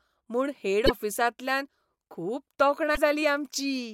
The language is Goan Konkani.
म्हूण हेड ऑफिसांतल्यान खूब तोखणाय जाली आमची.